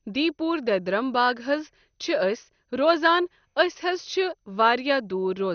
دٕۍ پوٗر دٮ۪درَم باغ حظ چھِ أسۍ روزان أسۍ حظ چھِ واریاہ دوٗر